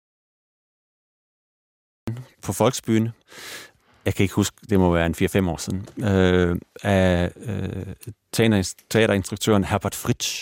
mand på Folksbyen, jeg kan ikke huske, det må være en 4-5 år siden, øh, af øh, teater, teaterinstruktøren Herbert Fritsch.